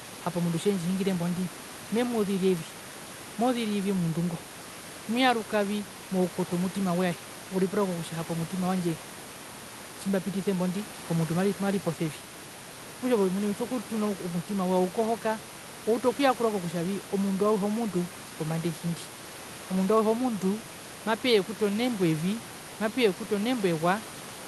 hapo omundu tjendjihingire embo ndi memuziri vi, mozirivi omundu ngo, moyarukavi moukoto womutima woye okuripura kokutja hapo omutima wandje tjimbapitisa embo ndi komundu mariposevi. okutja ove omuni usokutuna omutima woye aukohoka outu okuyakura kokutja vi omundu auhe omundu kombanda yehindi, omundu auhe omundu mapeya ekutono embo evi, mapeya ekutono embo ewa,